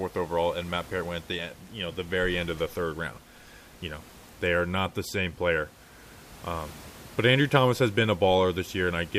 fourth overall and Matt Peart went the you know the very end of the third round. You know, they are not the same player. Um, but Andrew Thomas has been a baller this year, and I give